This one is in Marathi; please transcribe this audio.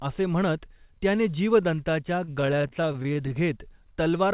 असे म्हणत त्याने जीवदन्ताच्या गळयाचा वेध घेत तलवार